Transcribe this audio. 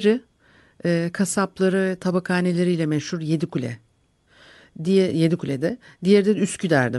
biri e, kasapları tabakhaneleriyle meşhur Yedi Kule diye Yedikule'de, diğeri de Üsküdar'da